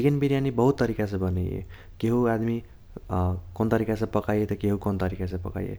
चिकेन बीर्यानी बहुत तरिकासे बनाइये। केहु आदमी कौन तरिकसे पकाइए त केहु कौन तरिकसे पकाइए।